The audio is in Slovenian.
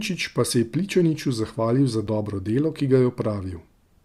pa se je Pličaniču zahvalil za dobro delo, ki ga je opravil.